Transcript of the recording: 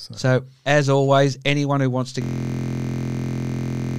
So. so. as always, anyone who wants to